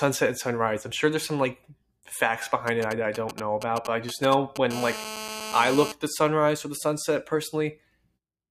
sunset and sunrise i'm sure there's some like facts behind it that i don't know about but i just know when like i look at the sunrise or the sunset personally